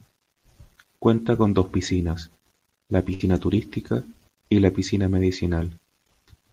Cuenta con dos piscinas: la piscina turística y la piscina medicinal.